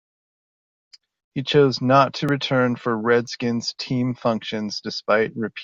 He chose not to return for Redskins team functions, despite repeated